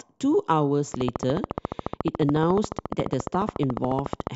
two hours later it announced that the staff involved